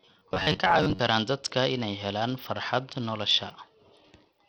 Waxay ka caawin karaan dadka inay helaan farxad nolosha.